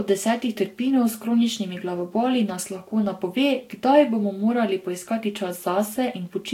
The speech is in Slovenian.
od desetih trpinov s kroničnimi glavoboli nas lahko napove, kdaj bomo morali poiskati čas zase in